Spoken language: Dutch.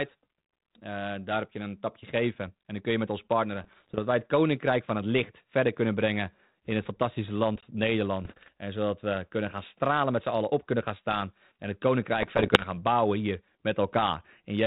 Eh, daar heb je een tapje geven en dan kun je met ons partneren, zodat wij het Koninkrijk van het Licht verder kunnen brengen in het fantastische land Nederland. En zodat we kunnen gaan stralen met z'n allen, op kunnen gaan staan en het koninkrijk verder kunnen gaan bouwen hier met elkaar. In